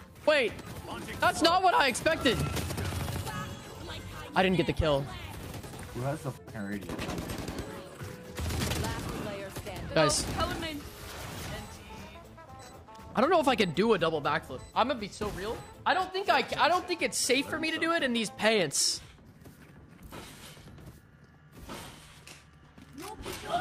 Wait, that's not what I expected. I didn't get the kill. Who has the radio? Guys. I don't know if I can do a double backflip. I'm gonna be so real. I don't think I I don't think it's safe for me to do it in these pants.